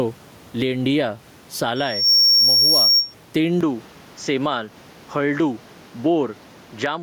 लेंडिया, सालाय, महुआ, तेंडू, सेमाल, हळडू, बोर, जामुन